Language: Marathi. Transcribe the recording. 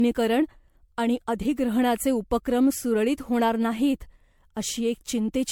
विलीनीकरण आणि अधिग्रहणाचे उपक्रम सुरळीत होणार नाहीत अशी एक चिंतेची